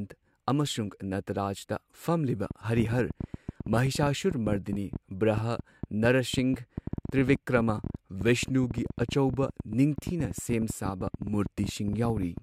ꯑꯃꯁꯨꯡ ꯅꯇꯔꯥꯖꯗ ꯐꯝꯂꯤꯕ ꯍꯔꯤꯍꯔ, ꯃꯍꯤꯁꯥꯁꯨꯔꯃꯔꯙꯤꯅꯤ, ꯕꯔꯥꯍ, ꯅꯔꯁꯤꯡꯍ, ꯇ꯭ꯔꯤꯕꯤꯀ꯭ꯔꯃ, ꯚꯤꯁꯅꯨꯒꯤ ꯑꯆꯧꯕ ꯅꯤꯡꯊꯤꯅ ꯁꯦꯝ ꯁꯥꯕ ꯃꯨꯔꯇꯤꯁꯤꯡ ꯌꯥꯎꯔꯤ꯫